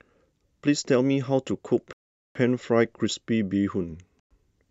please tell me how to cook Pan Fried Crispy Bee Hoon